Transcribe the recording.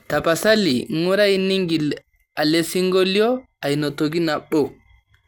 tapasali ngurai ningil elesingolio ainotoki nabo